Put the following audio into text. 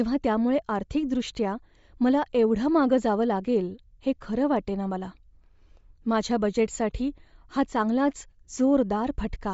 तेव्हा त्यामुळे आर्थिकदृष्ट्या मला एवढं मागं जावं लागेल हे खरं वाटेना मला. माझ्या बजेटसाठी हा चांगलाच जोरदार फटका